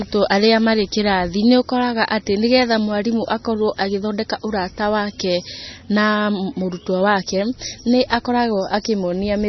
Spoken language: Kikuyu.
arutwo arĩa marĩ kĩrathi. Nĩũkoraga atĩ nĩgetha mwarimũ akorwo agĩthondeka ũraata wake na mũrutwo wake, nĩakoragwo akĩmuonia